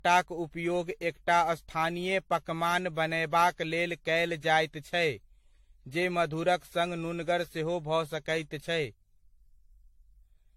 आटाका उपयोग एकटा स्थानीय पकमान बनयबाक लेल कयल जायत छै, जे मधुरक सङ नुनगर सेहो भऽ सकैत छै।